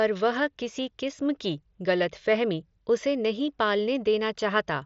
पर वह किसी किस्म की, गलतफ़हमी उसे नहीं पालने देना चाहता